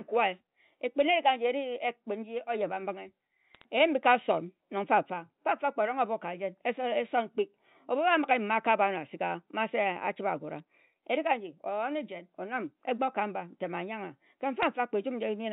Ekpin erig anji eri ekpin oyeba-mbinghe erig-an ji eyim bi-ka sun kpik. Obu sei a-migehin ma-a-bha na asik-gaha, ma achibe a-gura-ah. Erig n-ji, oye n-nijen, onam, egbor-ka-amba, ntem a-yangha. Kǝn n-fam-fa,